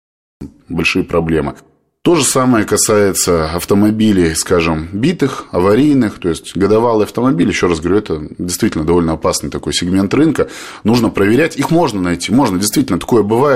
большинство большие проблемы. То же самое касается автомобилей, скажем, битых, аварийных, то есть годовалый автомобиль, еще раз говорю, это действительно довольно опасный такой сегмент рынка, нужно проверять, их можно найти, можно, действительно, такое бывает,